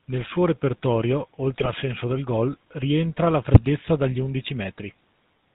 Nel suo repertorio oltre al senso del goal, rientra la freddezza dagli undici metri.